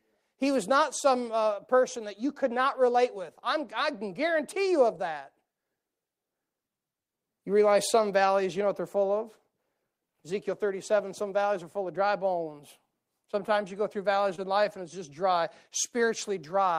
He was not some uh, person that you could not relate with. I'm, I can guarantee you of that. You realize some valleys, you know what they're full of? Ezekiel 37, some valleys are full of dry bones. Sometimes you go through valleys in life and it's just dry, spiritually dry.